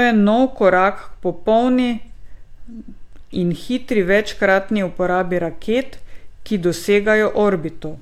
je nov korak k popolni in hitri večkratni uporabi raket, ki dosegajo orbito.